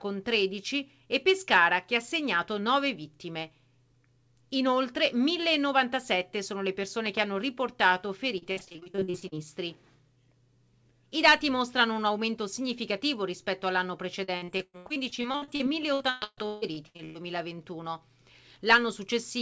con 13 e Pescara che ha segnato 9 vittime. Inoltre 1097 sono le persone che hanno riportato ferite a seguito dei sinistri. I dati mostrano un aumento significativo rispetto all'anno precedente, con 15 morti e 1088 feriti nel 2021. L'anno successivo,